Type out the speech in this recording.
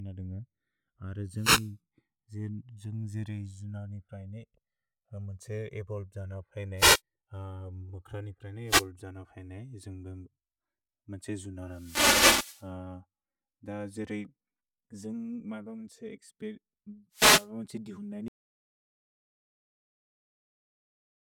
दुन्ग। अर द्जुन्ग् जिरे जुननि प्लेइने म्त्से एबोल्ब् जन फेइने, म्क्रनि प्लेइने एबोल्ब् जन फेइने, द्जुन्ग्बे म्त्से जुनरन्। द जिरे जुन्ग् मैब म्त्से एक्स्पेरिमेन्त, मैब म्त्से दिहुन्दनि